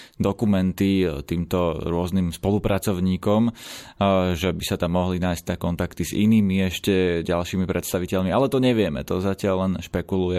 dokumenty eh, týmto rôznym spolupracovníkom, eh, že by sa tam mohli nájsť tak kontakty s inými ešte ďalšími predstaviteľmi, ale to nevieme, to zatiaľ len špekulujeme.